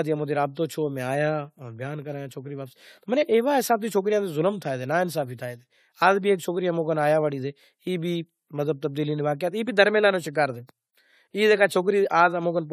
ماتا کنبھ رو میڑو لاگیو۔ کنبھ رو میڑو، گنگا جمنا سرسوتی ترنڑے ندیوں ماہ لاگتو سئہ۔ گنگا جمنا سرسوتی جیکو ترنڑے ندیوں نیکریوں سے۔ ای پانڑی جھیلا میں ای سے کہ اماں میں روگ ختم تھی زائیشے۔ اماں میں جیکو بھی شے بیماریوں ختم تھی زائیشیں، بیماریوں مطلب پسے گھر رے اندر کوئی پریشانی نتھی آوتی۔